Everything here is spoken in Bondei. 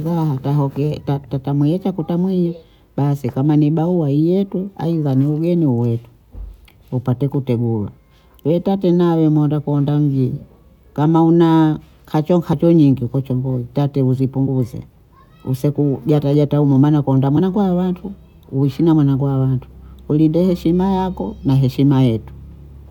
hatahoketa ta- tamweye takuta mweiye, basi kama ni barua iyetwe kama ni ugeni uyetwe upate kutegulwa we tate nawe umeenda kuhonda mvyee kama unakachokacho nyingi huko chongoyi tate uzipunguze use kugataja taumwe maana kuhonda mwana kwa watu uishi na mwanangu hawatu, ulinde heshima yako na heshima yetu